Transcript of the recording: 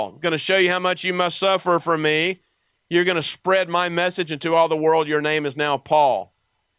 going to show you how much you must suffer for me. You're going to spread my message into all the world. Your name is now Paul.